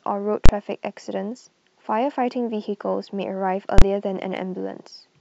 or road traffic accidents fire fighting vehicles may arrive earlier than an ambulance